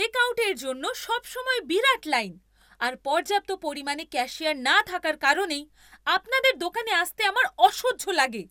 চেকআউটের জন্য সবসময় বিরাট লাইন আর পর্যাপ্ত পরিমাণে ক্যাশিয়ার না থাকার কারণেই আপনাদের দোকানে আসতে আমার অসহ্য লাগে।